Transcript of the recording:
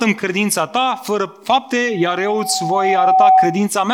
credința ta fără fapte, iar eu îți voi arăta credința